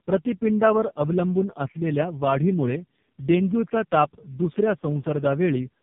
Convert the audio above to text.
प्रतिपिंडावर अवलंबून असलेल्या वाढीमुळे डेंग्यूचा ताप दुसऱ्या संसर्गावेळी